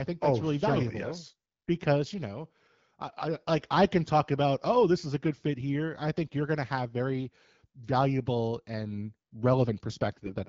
I think that's oh, really valuable. Yes, because you know, I, I, like I can talk about oh this is a good fit here. I think you're going to have very valuable and relevant perspective that